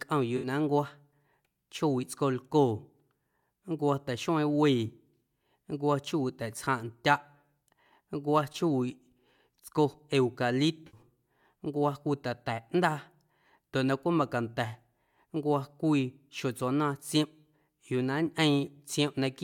nncꞌom yuu na nncwa chjoowiꞌ tscolcoo, nncwo ta̱xueeⁿ wee, nncwo chjoowiꞌ ta̱tsjaⁿꞌndyaꞌ nncwo chjoowiꞌ tsco eucalipto nncwa cwii ta̱ta̱ ꞌndaa ndoꞌ na cwimacanda̱ nncwo cwii xjotsuaꞌnaaⁿ tsiomꞌ yuu na nñꞌeeⁿꞌ tsiomꞌ naquiiꞌ